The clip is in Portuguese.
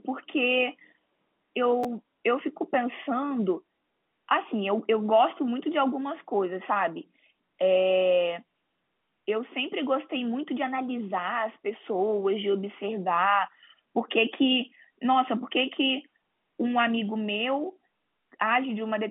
porque eu, eu fico pensando, assim, eu, eu gosto muito de algumas coisas, sabe? É, eu sempre gostei muito de analisar as pessoas, de observar por que que, nossa, por que que um amigo meu age de uma